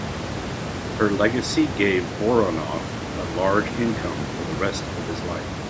Her legacy gave Voronoff a large income for the rest of his life.